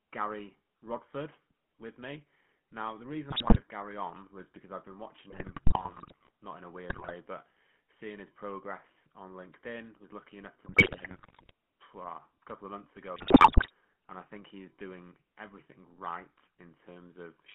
Gary Rodford with me. Now, the reason I wanted Gary on was because I've been watching him on, not in a weird way, but seeing his progress on LinkedIn. Was lucky enough to meet him a couple of months ago now, and I think he's doing everything right in terms of